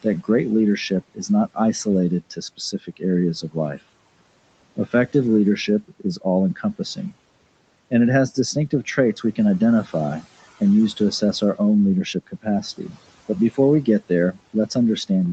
that great leadership is not isolated to specific areas of life. Effective leadership is all encompassing, and it has distinctive traits we can identify and use to assess our own leadership capacity. But before we get there, let's understand